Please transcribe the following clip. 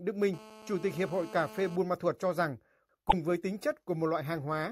Đức Minh, Chủ tịch Hiệp hội Cà phê Buôn Ma Thuột cho rằng, cùng với tính chất của một loại hàng hóa,